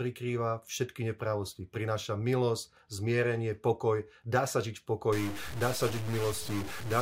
prikrýva všetky nepravosti. Prináša milosť, zmierenie, pokoj. Dá sa žiť v pokoji, dá sa žiť v milosti, dá